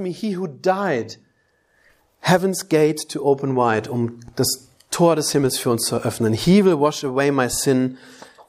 me, he who died. Heaven's gate to open wide, um das Tor des Himmels für uns zu öffnen. He will wash away my sin.